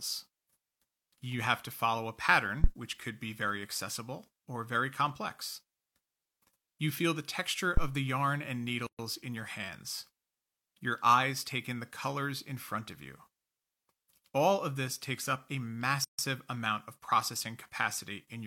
You have to follow a pattern, which could be very accessible or very complex. You feel the texture of the yarn and needles in your hands. Your eyes take in the colors in front of you. All of this takes up a massive amount of processing capacity in